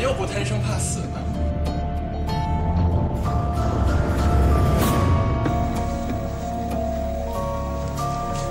又不贪生怕死呢？